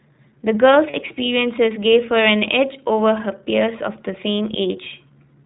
the girl's experiences gave her an edge over her peers of the same age